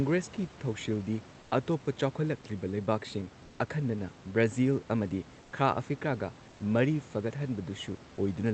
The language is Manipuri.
ꯀꯪꯒ꯭ꯔꯦꯁꯀꯤ ꯊꯧꯁꯤꯜꯗꯤꯑꯇꯣꯞꯄ ꯆꯥꯎꯈꯠꯂꯛꯂꯤꯕ ꯂꯩꯕꯥꯛꯁꯤꯡ, ꯑꯈꯟꯅꯅ ꯕ꯭ꯔꯥꯖꯤꯜ ꯑꯃꯗꯤ ꯈꯥ ꯑꯐ꯭ꯔꯤꯀꯥꯒꯥ ꯃꯔꯤ ꯐꯒꯠꯍꯟꯕꯗꯨꯁꯨ ꯑꯣꯏꯗꯨꯅ